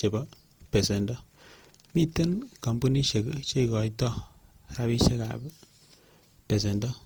chebo besendo. Miten kompunisiek che igoitoi rabisiek ab besendo